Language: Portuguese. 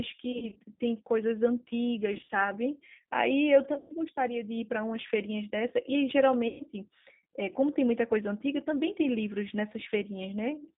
que tem coisas antigas, sabe? Aí eu também gostaria de ir para umas feirinhas dessa, e geralmente, é, como tem muita coisa antiga, também tem livros nessas feirinhas, né?